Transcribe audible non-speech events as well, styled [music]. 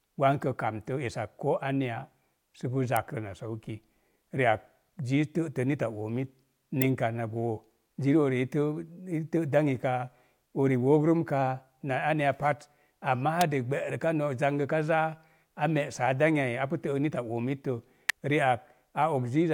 gwankə kam to esak koo aneya sə pu zakrə na. [unintelligible] Ri'ak ziiz tətə nita oomit, minka na goo, ziri ori'itə itə dangi kaa, ori wogrəm kaa na aneya pat. Amaa de gbe'rəka no’ zangəka zaa, a me'saa dangi ai apu tə'ək nita oomit tə. Ri'ak a og ziiza